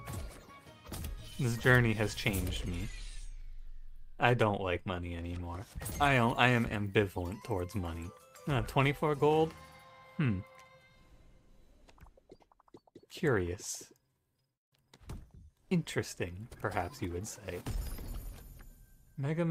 This journey has changed me. I don't like money anymore. I am, I am ambivalent towards money. Uh, 24 gold? Hmm. Curious. Interesting, perhaps you would say. Mega